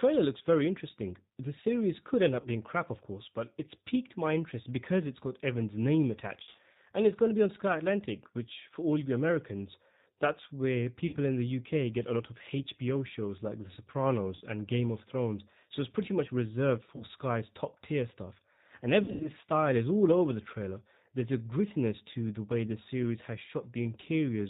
trailer looks very interesting. The series could end up being crap, of course, but it's piqued my interest because it's got Evan's name attached, and it's going to be on Sky Atlantic, which for all you Americans, that's where people in the UK get a lot of HBO shows like The Sopranos and Game of Thrones, so it's pretty much reserved for Sky's top tier stuff. And Evans' style is all over the trailer. There's a grittiness to the way the series has shot the interiors